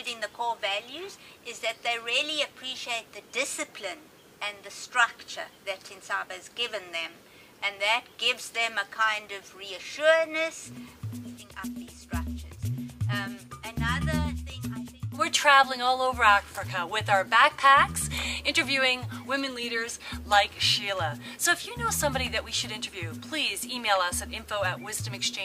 the core values, is that they really appreciate the discipline and the structure that Tintsaba has given them. And that gives them a kind of reassurance up these structures. Um, another thing I think... We're traveling all over Africa with our backpacks, interviewing women leaders like Sheila. So if you know somebody that we should interview, please email us at info at